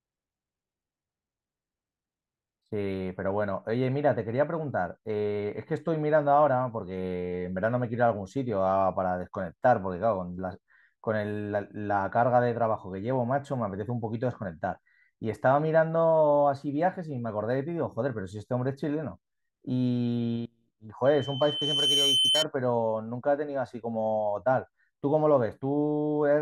Sí, pero bueno, oye, mira, te quería preguntar, eh, es que estoy mirando ahora, porque en verano me quiero ir a algún sitio a- para desconectar, porque claro, con las- con el- la, la carga de trabajo que llevo, macho, me apetece un poquito desconectar. Y estaba mirando así viajes y me acordé de ti y digo, joder, pero si este hombre es chileno. Y, y, joder, es un país que siempre he querido visitar, pero nunca he tenido así como tal. ¿Tú cómo lo ves? ¿Tú es,